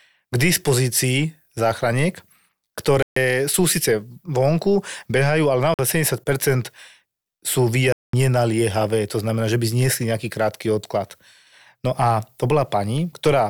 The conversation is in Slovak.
k dispozícii záchraniek, ktoré sú síce vonku, behajú, ale naozaj 70% sú výjazdy nenaliehavé, to znamená, že by zniesli nejaký krátky odklad. No a to bola pani, ktorá